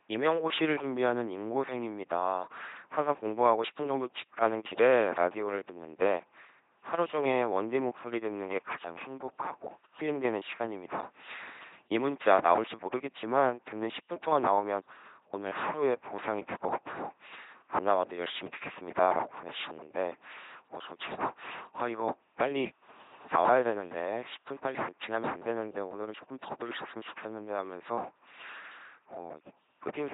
임용고시를 준비하는 인고생입니다. 항상 공부하고 10분 정도 집 가는 길에 라디오를 듣는데 하루 중에 원디 목소리 듣는 게 가장 행복하고 힐링되는 시간입니다. 이 문자 나올지 모르겠지만 듣는 10분 동안 나오면 오늘 하루의 보상이 될 것 같아요. 안 나와도 열심히 듣겠습니다. 라고 보내주셨는데, 어, 저 제가, 아, 이거 빨리 나와야 되는데 10분 빨리 안 지나면 안 되는데 오늘은 조금 더 들으셨으면 좋겠는데 하면서 어, 이 끝인사